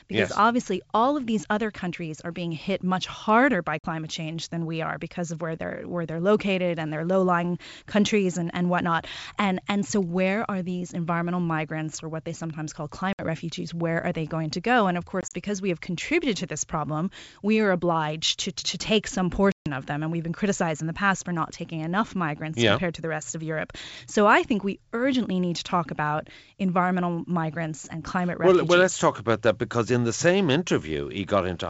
because yes. obviously all of these other countries countries are being hit much harder by climate change than we are because of where they're where they're located and their low-lying countries and, and whatnot. And and so where are these environmental migrants or what they sometimes call climate refugees, where are they going to go? And of course, because we have contributed to this problem, we are obliged to, to take some portion of them. And we've been criticized in the past for not taking enough migrants yeah. compared to the rest of Europe. So I think we urgently need to talk about environmental migrants and climate well, refugees. Well, let's talk about that because in the same interview he got into